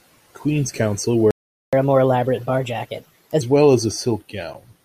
Queen's Counsel wear a more elaborate bar jacket as well as a silk gown.